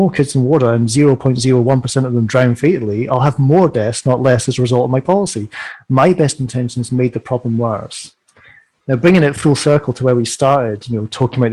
more kids in water and 0.01% of them drown fatally, I'll have more deaths, not less, as a result of my policy. My best intentions made the problem worse. Now, bringing it full circle to where we started, you know, talking about